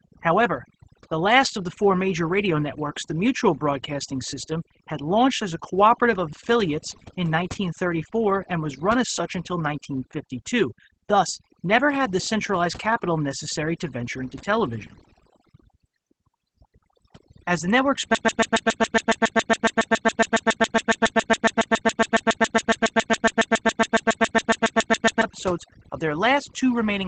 However, the last of the four major radio networks, the Mutual Broadcasting System, had launched as a cooperative of affiliates in 1934 and was run as such until 1952, thus, never had the centralized capital necessary to venture into television. As the network spent episodes of their last two remaining